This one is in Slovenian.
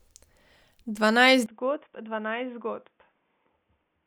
Dvanajst godb, dvanajst zgodb.